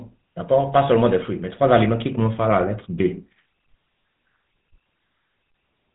d'accord? Pas seulement des fruits, mais trois aliments qui commencent par la lettre B.